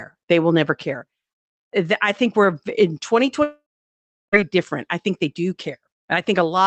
they will never care eh, i think we're in 2023 different i think they do care i think a lot